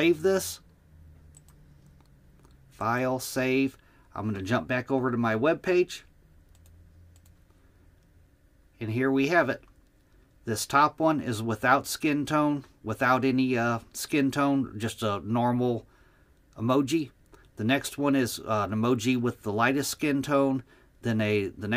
save this. File, Save. I'm going to jump back over to my web page. And here we have it. This top one is without skin tone, without any uh, skin tone, just a normal emoji. The next one is uh, an emoji with the lightest skin tone. Then a the